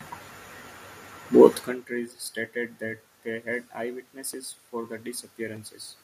Both countries stated that they had eyewitnesses for the disappearances.